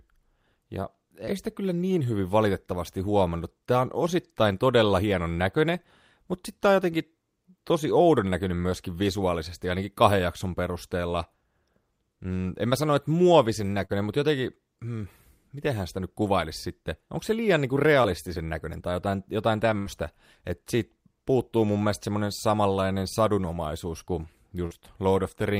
Ja ei sitä kyllä niin hyvin valitettavasti huomannut. Tää on osittain todella hienon näköinen, mutta sitten tämä on jotenkin tosi oudon näkynyt myöskin visuaalisesti, ainakin kahden jakson perusteella. Mm, en mä sano, että muovisen näköinen, mutta jotenkin... Mm, mitenhän sitä nyt kuvailisi sitten? Onko se liian niinku realistisen näköinen tai jotain, jotain tämmöistä? Että siitä puuttuu mun mielestä semmoinen samanlainen sadunomaisuus kuin just Lord of the